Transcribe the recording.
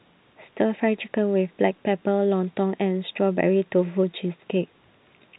Stir Fry Chicken with Black Pepper Lontong and Strawberry Tofu Cheesecake